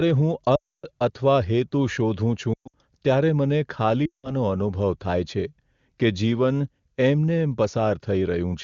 હું અથવા હેતુ શોધું છું ત્યારે મને ખાલીપાનો અનુભવ થાય છે કે જીવન એમનેમ પસાર થઈ રહ્યું